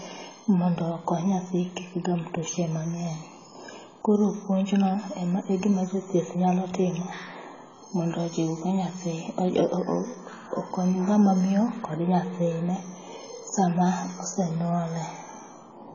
mondo okony nyathi kik gam tuoche mang'eny. Koro puonjno ema e gima jothieth nyalo timo mondo ojiw go nyathi, okony ng'ama miyo kod nyathine sama osenyuole.